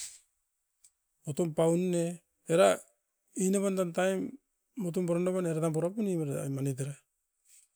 atum paun ne oira ina bandan taim mutum puran novan era tam purapu nimpait a manit era.